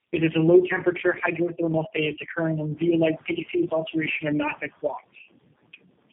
It is a low-temperature hydrothermal phase occurring in zeolite facies alteration of mafic rocks.